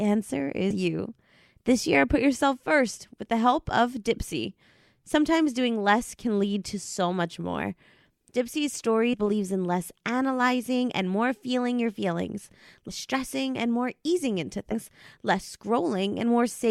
answer is you. This year, put yourself first with the help of Dipsea. Sometimes doing less can lead to so much more. Dipsea's Stories believes in less analyzing and more feeling your feelings, less stressing and more easing into things, less scrolling and more